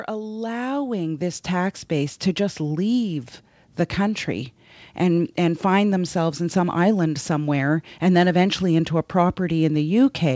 allowing this tax base to just leave the country and and find themselves in some island somewhere and then eventually into a property in the UK,